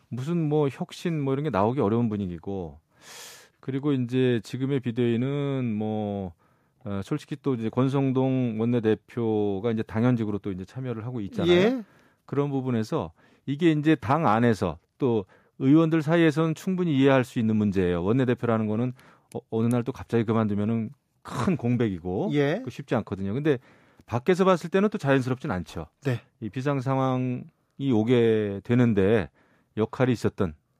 무슨 뭐 혁신 뭐 이런 게 나오기 어려운 분위기고 그리고 이제 지금의 비대위는 뭐 어, 솔직히 또 이제 권성동 원내대표가 이제 당연직으로 또 이제 참여를 하고 있잖아요. 예. 그런 부분에서 이게 이제 당 안에서 또 의원들 사이에서는 충분히 이해할 수 있는 문제예요. 원내대표라는 거는 어, 느날 또 갑자기 그만두면은 큰 공백이고 예. 그 쉽지 않거든요. 근데 밖에서 봤을 때는 또 자연스럽진 않죠. 네. 이 비상 상황이 오게 되는데 역할이 있었던